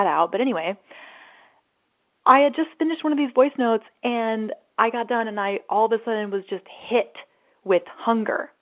out. But anyway, I had just finished one of these voice notes and I got done and I all of a sudden was just hit with hunger.